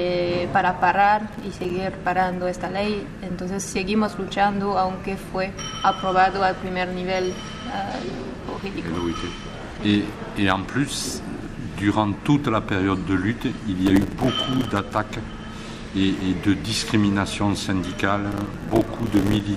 parar seguir parando esta Entonces seguimos luchando aunque fue aprobado al primer nivel ah, Et, en plus, durant toute la période de lutte, il y a eu beaucoup d'attaques et, de discrimination syndicale, beaucoup de militants